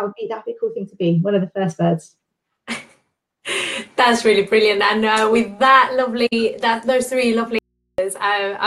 would be that'd be a cool thing to be one of the first birds. That's really brilliant, and uh, with that lovely, that those three lovely I,